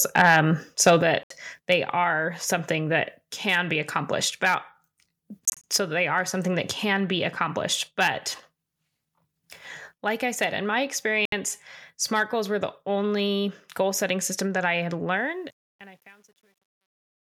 um, so that they are something that can be accomplished. About so they are something that can be accomplished. But like I said, in my experience, SMART goals were the only goal setting system that I had learned and I found situations where they weren't